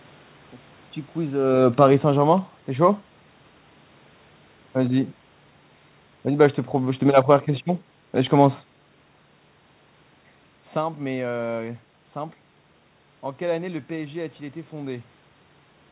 petit quiz euh, Paris Saint-Germain, t'es chaud? Vas-y. Vas-y, bah, je te, pro- je te mets la première question. Allez, je commence. Simple, mais euh, simple. En quelle année le PSG a-t-il été fondé?